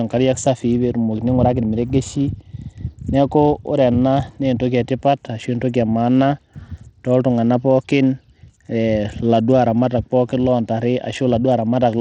nkariak safii. ning'uraki irmeregeshi, neeku ore ena naa entoki etipat, naa entoki emaana tooltunganak pookin. iladuoo aramatak loo ntare arashu iladuo aramatak